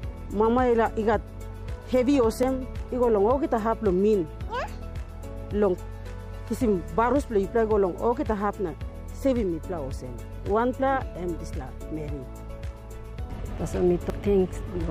mama ila igat heavy osem igo long o kita hap lo min long kisim barus ble yupla igo long o kita hap na sevi mi pla osem one pla em is la Mary Pasal mi tok thanks because